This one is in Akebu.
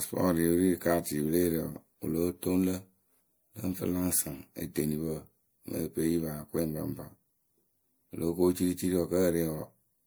pasɨpɔrɩyǝ ri rɨ karɨtɩ pɨ le re wǝǝ wɨ lóo toŋ lǝ. lǝ ŋ fɨ la ŋ saŋ etenupǝ o lóo ko ciriciri wǝǝ kǝ e re wɨ wǝǝ,